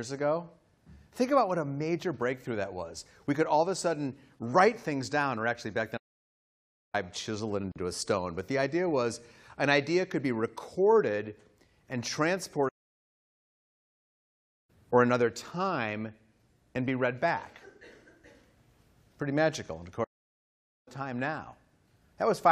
ago. Think about what a major breakthrough that was. We could all of a sudden write things down, or actually back then scribe chisel it into a stone. But the idea was an idea could be recorded and transported or another time and be read back. Pretty magical. And of course, time now. That was